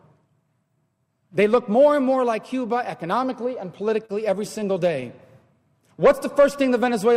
They look more and more like Cuba economically and politically every single day. What's the first thing the Venezuelan